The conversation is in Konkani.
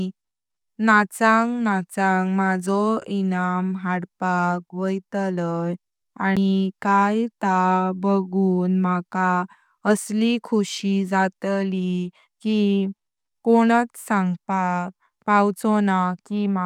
नाचन नाचन माझॊ इनाम हाडपाक वॊइटलॊ आनी कायत ते बघून मकाशी खुशी जटलय। की कोनात सांगपाक पावचॊनाय की